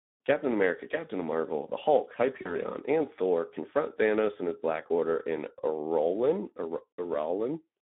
Captain America, Captain Marvel, the Hulk, Hyperion, and Thor confront Thanos and his Black Order in Orollan. Orollan,